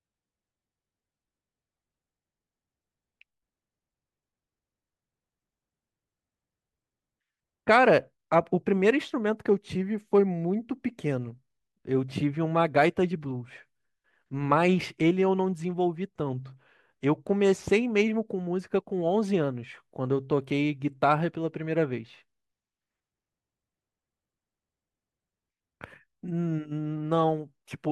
Cara, a- o primeiro instrumento que eu tive foi muito pequeno. Eu tive uma gaita de blues. mas ele eu não desenvolvi tanto. Eu comecei mesmo com música com 11 anos, quando eu toquei guitarra pela primeira vez. N- Não, tipo,